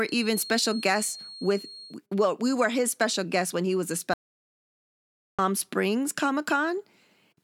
were even special guests with well, we were his special guest when he was a special Palm Springs Comic Con